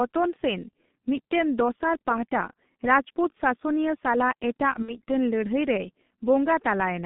ᱨᱚᱛᱚᱱ ᱥᱮᱱ ᱢᱤᱫᱴᱟᱝ ᱫᱚᱥᱟᱨ ᱯᱟᱦᱴᱟ ᱨᱟᱡᱯᱩᱛ ᱥᱟᱥᱚᱱᱤᱭᱟᱹ ᱥᱟᱞᱟᱜ ᱮᱴᱟᱜ ᱢᱤᱫᱴᱟᱜ ᱞᱟᱹᱲᱦᱟᱹᱭ ᱨᱮᱭ ᱵᱚᱸᱜᱟ ᱛᱟᱞᱟᱭᱮᱱᱟ